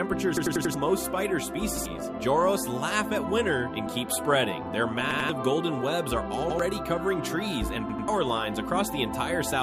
temperatures kill most spider species, Joros laugh at winter and keep spreading. Their massive golden webs are already covering trees trees and power lines across the entire